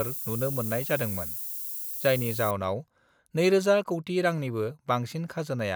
नुनो मोन्नाय जादोंमोन, जायनि जाउनाव 2,000 कौटि रांनिबो बांसिन खाजोनाया